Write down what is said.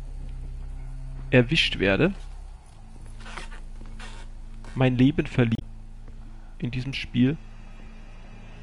erwischt werde, mein Leben verliere in diesem Spiel